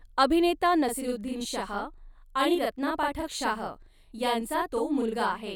अभिनेता नसीरुद्दीन शाह आणि रत्ना पाठक शाह ह्यांचा तो मुलगा आहे.